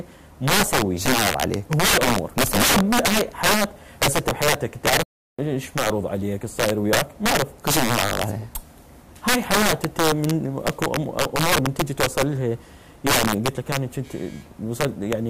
ما اسوي شنو عرض عليك؟ هواي امور مثلا هاي حياه هسه انت بحياتك تعرف ايش معروض عليك ايش صاير وياك ما اعرف كل شيء مو معروض عليه هاي حياه انت من اكو امور من تجي توصل لها يعني قلت لك انا كنت وصلت يعني